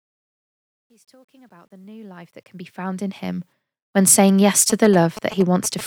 He's talking about the new life that can be found in Him when saying yes to the love that He wants to